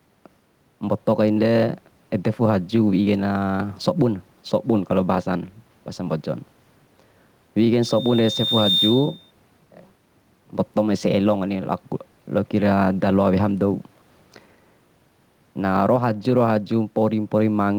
mboto kainde ede fu'u haju wi'ikaina sobun, sobun kalo bahasan bahasa mbojon, wi'i kaen sobun ese fi'u haju, mboto ma ese elon kani loakira daloa weham dou. Nah or'o haju ro'o haju, mpori mpori